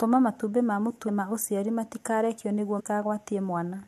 Gũtũma matũmbĩ ma mũtumia ma ũciari matikarekio nĩguo matikagwatie mwana.